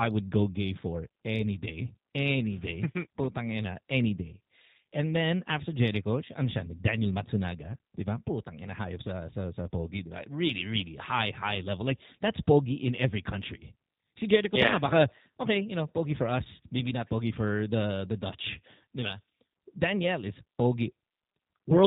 I would go gay for any day, any day, putangena, any day. And then after Jericho, ano siya, like Daniel Matsunaga, 'di ba? Putang ina hayop sa sa sa Pogi, 'di ba? Really, really high high level. Like that's Pogi in every country. Si Jericho yeah. pa nga baka okay, you know, Pogi for us, maybe not Pogi for the the Dutch, ba? Daniel is Pogi